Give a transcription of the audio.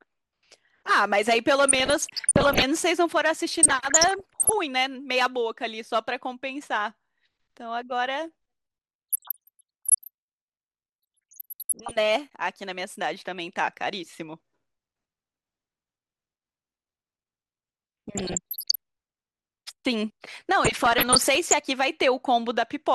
Ah, mas aí pelo menos, pelo menos vocês não foram assistir nada ruim, né? Meia boca ali, só pra compensar. Então agora, né, aqui na minha cidade também tá caríssimo. Hum, sim. Não, e fora, eu não sei se aqui vai ter o combo da pipoca,